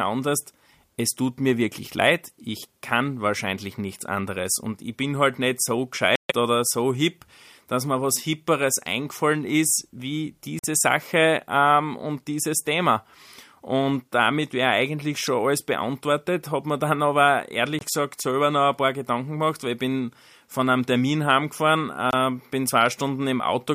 anders. Es tut mir wirklich leid. Ich kann wahrscheinlich nichts anderes. Und ich bin halt nicht so gescheit oder so hip, dass mir was Hipperes eingefallen ist, wie diese Sache ähm, und dieses Thema. Und damit wäre eigentlich schon alles beantwortet, hat mir dann aber ehrlich gesagt selber noch ein paar Gedanken gemacht, weil ich bin von einem Termin heimgefahren, äh, bin zwei Stunden im Auto